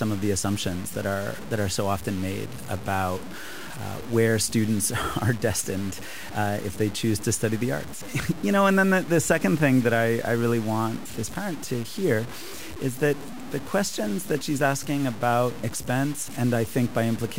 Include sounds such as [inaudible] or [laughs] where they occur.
some of the assumptions that are, that are so often made about uh, where students [laughs] are destined uh, if they choose to study the arts. [laughs] you know, and then the, the second thing that I, I really want this parent to hear is that the questions that she's asking about expense and I think by implication